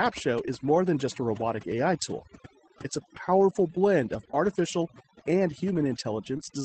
Capsho is more than just a robotic AI tool, it's a powerful blend of artificial and human intelligence